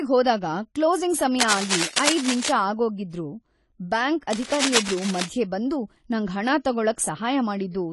ಹೋದಾಗ ಕ್ಲೋಸಿಂಗ್‌ ಸಮಯ ಆಗಿ ೫ ನಿಮ್ಷ ಆಗೋಗಿದ್ರೂ ಬ್ಯಾಂಕ್‌ ಅಧಿಕಾರಿಯೊಬ್ರು ಮಧ್ಯೆ ಬಂದು ನಂಗ್ ಹಣ ತಗೊಳಕ್ ಸಹಾಯ ಮಾಡಿದ್ದು